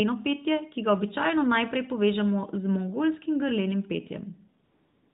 petje, ki ga običajno najprej povežemo z mongolskim grlenim petjem.